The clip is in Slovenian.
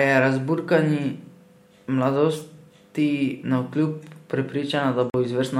je razburkani mladosti navkljub prepričana, da bo izvrstna